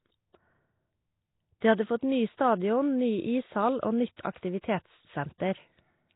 De hadde fått ny stadion, ny ishall og nytt aktivitets-senter.